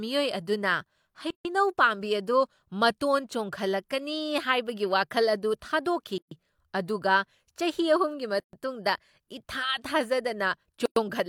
ꯃꯤꯑꯣꯏ ꯑꯗꯨꯅ ꯍꯩꯅꯧ ꯄꯥꯝꯕꯤ ꯑꯗꯨ ꯃꯇꯣꯟ ꯆꯣꯡꯈꯠꯂꯛꯀꯅꯤ ꯍꯥꯏꯕꯒꯤ ꯋꯥꯈꯜ ꯑꯗꯨ ꯊꯥꯗꯣꯛꯈꯤ, ꯑꯗꯨꯒ ꯆꯍꯤ ꯑꯍꯨꯝꯒꯤ ꯃꯇꯨꯡꯗ ꯏꯊꯥ ꯊꯥꯖꯗꯅ ꯆꯣꯡꯈꯠꯂꯛꯈꯤ꯫